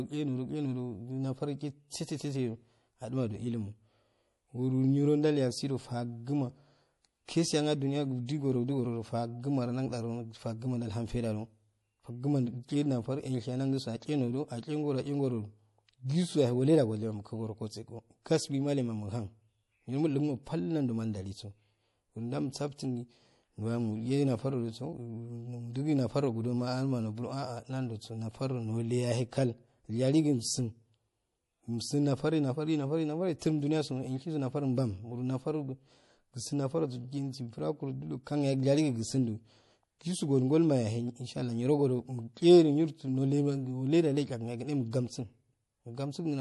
keno jo keno jonafar seseseu ajamaju ilimu wuru yiro jalyasido fagma nanjadu fagma jalhan faijatu fagma chenatar ishyandan junjaso chenen jo acheqoro ju achegoroju jisuyaye waleyaye mukise goro ggojeko gasite mellema muhan niro muldum kowo baklmnd u waliso uro janisartun gi jonmule natar liso mudu goye natar nukuje ama nuburo un nanjoso nafar nule yayekal yaliki um san umsun natare natare natare nafera bam uro nafar cso ishinso nafere bam uro nafara cso shensi furakuro julo kanyaye uyali je sonju cheso uduko layeya ye inshallah yirokojo mucheyirosun yile ja jashayaye kinhe mukamsu mukamsukihi